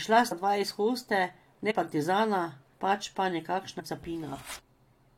Prišla dva iz hoste, ne partizana, pač pa nekakšna capina.